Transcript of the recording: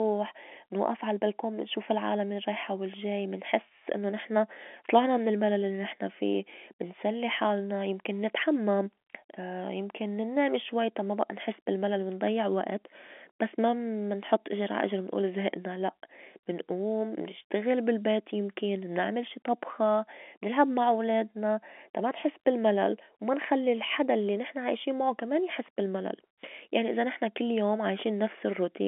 منوئف عا البلكون منشوف العالم الرّايحة والجاي منحس إنّو نحن طلعنا من الملل الّي نحن في منسلّي حالنا، يمكن نتحمّم، يمكن انّام شوي تا ما بئى نحس بالملل ونضيّع وئت. بس ما منحُط إجر عا إجر منئول زهئنا لأ منئوم منشتغل بالبيت يمكن، منعمل شي طبخة، نلعب مع ولادنا، تا ما نحس بالملل وما نخلّي الحدا الّي نحن عايشين معو كمان يحس بالملل. يعني إذا نحن كل يوم عايشين نفس الرّوتين